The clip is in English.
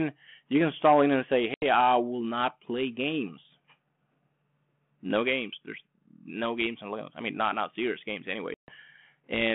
you can install in and say, hey, I will not play games. No games. There's no games on Linux. I mean, not not serious games anyway. And